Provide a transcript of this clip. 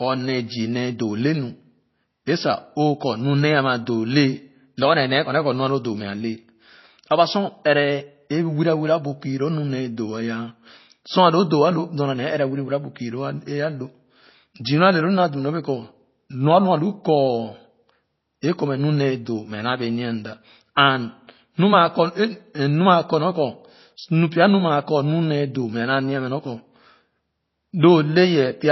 or a nee zii nee doo le nu a sa o kɔ nu nee a ma doo lɛɛ lorgor nee nee kɔ nee kɔ nee kɔ nu a lo doo le aba sor ɛrɛ é wiira-wirra bu é kii nu nee doo ayah sor a lo doo a lo dor na nee é ɛrɛ wirra-wirra bu kiiloo alo zii nu ale loo m da dum nɔn bee kɔ lu wa lu kɔ é kɔ mɛ nu nee doo ma a naa bee nya a da and nu maa kɔ nu nee doo mɛ a naa nya mɛ nɔr kɔ lo o le yɛɛ pya